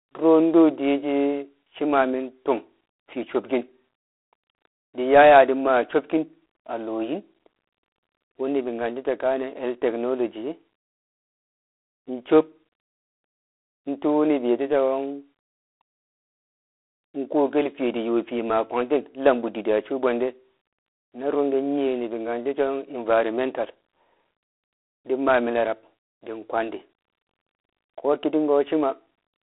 Dṵro̱ do diye she̱ shi ma mi̱ tum fii sobkin di̱ yaa yaa di̱ maa we̱ sobkin a lo̱o̱ yin ni̱bi̱ nyal so kane̱ Health Tecnology nso̱b tṵṵ ni̱bi̱ nye̱ so̱ kuwokel fiye di yo̱o̱ fiye maa kwangshi̱ lam bṵ didi a suu bwe̱ndi̱ na rṵngke̱ nyiye ni̱bi̱ nyal so Environmental di̱ mmaa mi̱le̱ rab di̱ kwangdi̱ ko̱ kining ko̱ shi̱ ma.